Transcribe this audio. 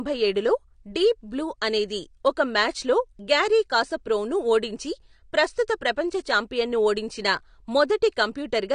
తొంభై ఏడులో, deep blue అనేది ఒక మ్యాచ్లో గ్యారీ కాస్పరోవ్ను ఓడించి, ప్రస్తుత ప్రపంచ ఛాంపియన్ను ఓడించిన మొదటి కంప్యూటర్గా